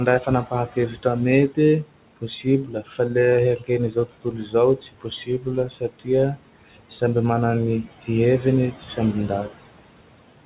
mandray fanaha-kevitra mety possible. Fa le heken'izao tontolo izao tsy possible satria samby mana ty heviny ty samy ndaty.